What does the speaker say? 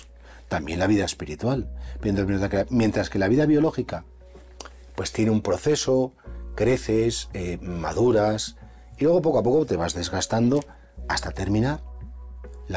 también la vida espiritual, mientras que la vida biológica pues tiene un proceso, creces, eh, maduras, y luego poco a poco te vas desgastando hasta terminar la